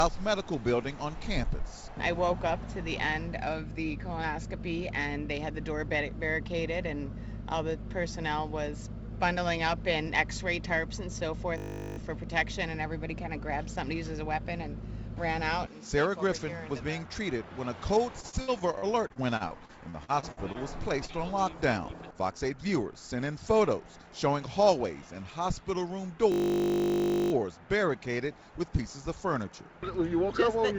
Medical Building on campus. I woke up to the end of the colonoscopy and they had the door barricaded and all the personnel was bundling up in x-ray tarps and so forth for protection and everybody kind of grabbed something to use as a weapon and ran out. Sarah Griffin was being treated when a code silver alert went out and the hospital was placed on lockdown. Fox 8 viewers sent in photos showing hallways and hospital room doors barricaded with pieces of furniture. When you woke just up, what were you